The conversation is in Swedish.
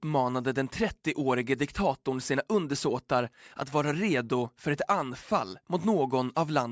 uppmanade den 30-årige diktatorn sina undersåtar att vara redo för ett anfall mot någon av